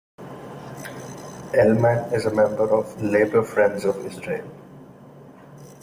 Ellman is a member of Labour Friends of Israel.